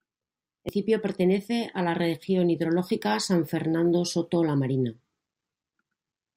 El municipio pertenece a la región hidrológica San Fernando-Soto la Marina.